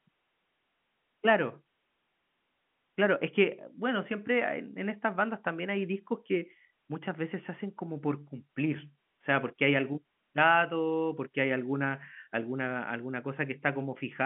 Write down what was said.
claro. Claro, es que, bueno, siempre hay- en, estas bandas también hay discos que muchas veces se hacen como por cumplir, o sea, porque hay algún dato, porque hay alguna, alguna, alguna cosa que está como fijada.